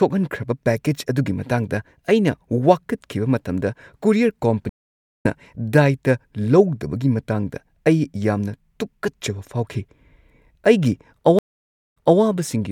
ꯊꯣꯛꯍꯟꯈ꯭ꯔꯕ package ꯑꯗꯨꯒꯤ ꯃꯇꯥꯡꯗ ꯑꯩꯅ ꯋꯥꯀꯠꯈꯤꯕ ꯃꯇꯝꯗ ꯀꯣꯔꯤꯌꯔ ꯀꯣꯝꯄꯅꯤ ꯑꯗꯨꯅ ꯗꯥꯏꯇ ꯂꯧꯗꯕꯒꯤ ꯃꯇꯥꯡꯗ ꯑꯩ ꯌꯥꯝꯅ ꯇꯨꯀꯠꯆꯕ ꯐꯥꯎꯈꯤ ꯫ ꯑꯩꯒꯤ ꯑꯋꯥꯕꯁꯤꯡꯒꯤ